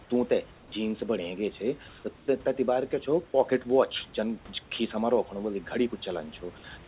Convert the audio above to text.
तूंते जींस बणंयी गे छे। तति बार क्या छो, पॉकेट वॉच, जन खीसा मां रौखण वलि घड़ि कू चलन छो।